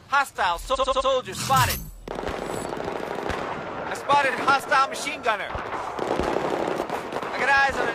Hostile soldier spotted. I spotted hostile machine gunner. I got eyes on an